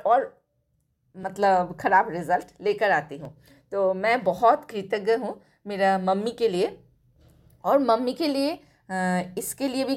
और मतलब ख़राब रिज़ल्ट लेकर आती हूँ तो मैं बहुत कृतज्ञ हूँ मेरा मम्मी के लिए और मम्मी के लिए इसके लिए भी